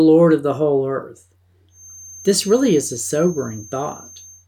Lord of the whole earth. This really is a sobering thought.